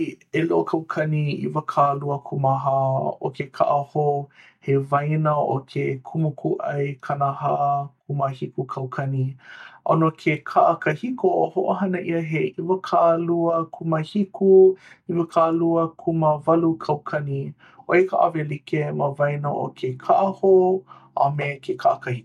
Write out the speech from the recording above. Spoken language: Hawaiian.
ʻelua kaukani ʻiwakālua kūmāhā ʻo ke kaʻa hou he waena ʻo ke kumukūʻai kanahā kūmāhiku kaukani a no ke kaʻa kahiko hoʻohana ʻia he ʻiwakālua kūmāhiku ʻiwakālua kūmāwalu kaukani ʻoia ka ʻawelike ma waena o ke kaʻa hou a me ke kaʻa